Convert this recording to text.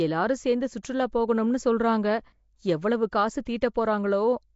எல்லாரும் சேர்ந்து சுற்றுலா போகணும்னு சொல்றாங்க எவ்வளவு காசு தீட்ட போறாங்களோ